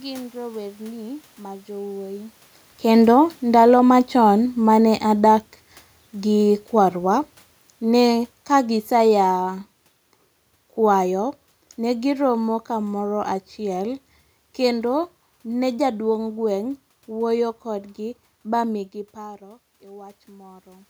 gin rowerni ma jowuoyi kendo ndalo machon mane adak gi kwarwa ne kagiseya kwayo , ne giromo kamoro achiel kendo ne jaduong' gweng' wuoyo kodgi ba migi paro ewach moro